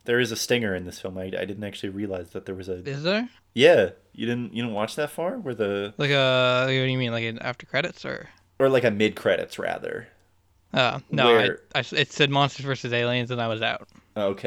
There is a stinger in this film. I, I didn't actually realize that there was a. Is there? Yeah, you didn't you didn't watch that far? Where the like a uh, what do you mean like an after credits or or like a mid credits rather? Uh, no, where... I, I, it said monsters versus aliens and I was out. Okay,